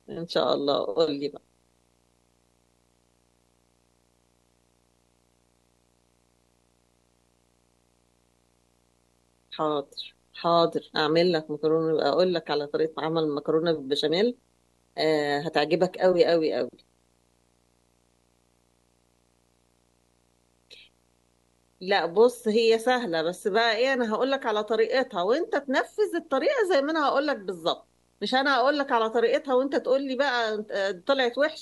ان شاء الله قول لي بقى حاضر حاضر اعمل لك مكرونة اقول لك على طريقة عمل المكرونة بالبشاميل آه هتعجبك قوي قوي قوي لا بص هي سهلة بس بقى ايه انا هقولك على طريقتها وانت تنفذ الطريقة زي ما انا هقولك بالظبط مش انا هقولك على طريقتها وانت تقولي بقى آه، طلعت وحشة